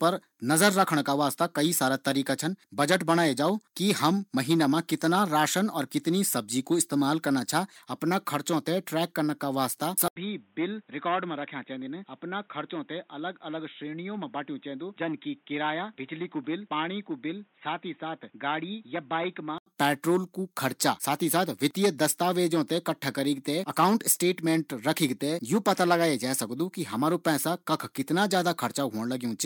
पर नजर रखणा का वास्ता कई सारा तरीका छन। बजट बणाये जौ कि हम महीना मा कितना राशन और सब्जी कू इस्तेमाल करना लग्यां छा? अपना खर्चों थें ट्रैक करना का वास्ता सभी बिल रिकॉर्ड मा रखियाँ चैदिन। अफणा खर्चों थें अलग अलग श्रेणियों मा बांटियूँ चैन्दु। जन कि किराया, बिजली कू बिल, पाणी कू बिल। साथ ही गाड़ी या बाइक मा पेट्रोल कू खर्चा। साथ ही वित्तीय दस्तावेजों थें इकट्ठा करीक थें अकॉउंट स्टेटमेंट रखीक थें यू पता लगाये जै सकदू कि हमारु पैसा कख कितना खर्च होण लग्यु च